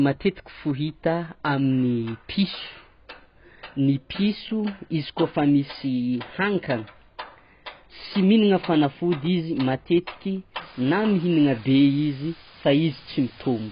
matetiky fohita amin'ny piso: ny piso izy koafa misy hankagna sy minagana fanafody izy matetiky, na mihinagna be izy fa izy tsy mitômbo,